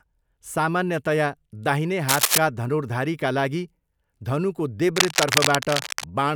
सामान्यतया दाहिने हातका धनुर्धारीका लागि धनुको देब्रेतर्फबाट बाण